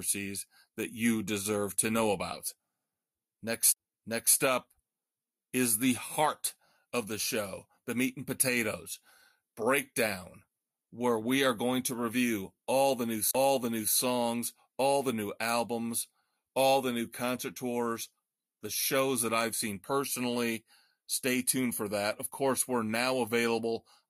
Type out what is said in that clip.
that you deserve to know about. Next up is the heart of the show, the meat and potatoes breakdown, where we are going to review all the new songs, all the new albums, all the new concert tours, the shows that I've seen personally. Stay tuned for that. Of course, we're now available